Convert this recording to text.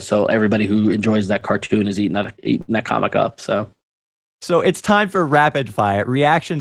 so everybody who enjoys that cartoon is eating that eating that comic up. So so it's time for rapid fire. Reaction